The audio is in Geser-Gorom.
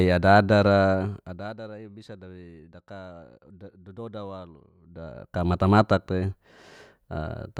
adadar ra, adadar a bisa dawei daka da dadoda waluk da ka matak matak te a